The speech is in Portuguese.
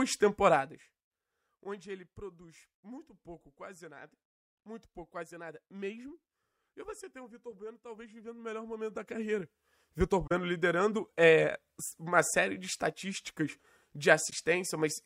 temporadas, onde ele produz muito pouco, quase nada, muito pouco, quase nada mesmo, e você tem o Vitor Bueno talvez vivendo o melhor momento da carreira. Vitor Bueno liderando é, uma série de estatísticas de assistência, mas